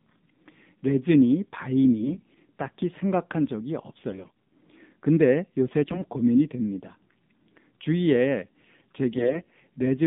레즈니, 바이니 딱히 생각한 적이 없어요. 근데 요새 좀 고민이 됩니다. 주위에 제게 레즈로